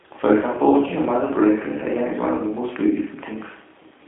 for example watching A mother protecting her young is one of the most beautiful things